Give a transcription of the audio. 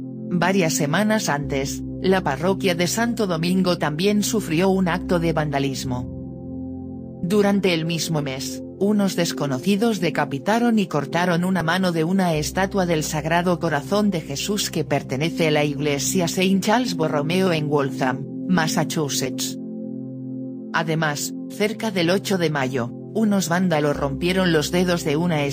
Varias semanas antes, la parroquia de Santo Domingo también sufrió un acto de vandalismo. Durante el mismo mes, unos desconocidos decapitaron y cortaron una mano de una estatua del Sagrado Corazón de Jesús que pertenece a la iglesia Saint Charles Borromeo en Waltham, Massachusetts. Además, cerca del 8 de mayo, unos vándalos rompieron los dedos de una